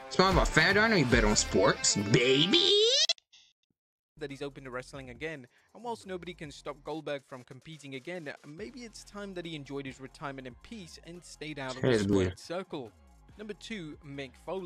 sponsored by Fat he Bet on Sports, baby! That he's open to wrestling again, and whilst nobody can stop Goldberg from competing again, maybe it's time that he enjoyed his retirement in peace and stayed out of the squared circle. Number 2, Mick Foley.